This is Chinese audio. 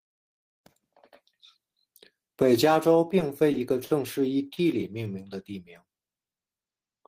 北加州并非一个正式依地理命名的地名。